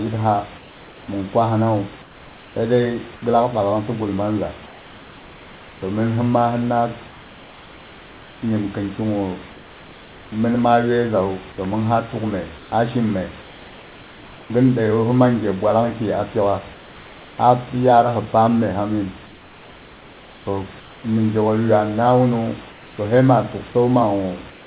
yir ha min kwahanawu he dai, glak babang ti gul mang za. Domin himma hina nyim kin kinghu min ma yoi zawu. Domin ha tuk mye ha shimye. Gindeiyu himangye bwalang ki a pyokgha, ha yara hi paam mye ha min. Toh min zheko yuana wunuwu, toh he ma tuksa magu